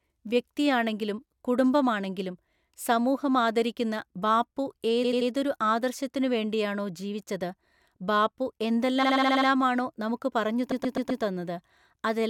വ്യക്തിയാണെങ്കിലും കുടുംബമാണെങ്കിലും സമൂഹമാദരിക്കുന്ന ബാപ്പു ഏതൊരു ആദര്‍ശത്തിനുവേണ്ടിയാണോ ജീവിച്ചത്, ബാപ്പു എന്തെല്ലാമാണോ നമുക്കു പറഞ്ഞുതന്നത്,